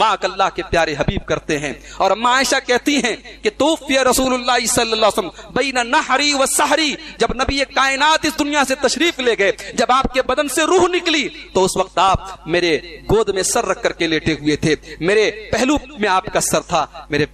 मिसवाक अल्लाह के प्यारे हबीब करते हैं और अम्मा आयशा कहती हैं कि तूफिया रसूल सल्लम बैन नहरी व सहरी जब नबी कायनात इस दुनिया से तशरीफ़ ले गए जब आपके बदन से रूह निकली तो उस वक्त आप मेरे गोद में सर रख करके लेटे हुए थे मेरे पहलू में आपका सर था मेरे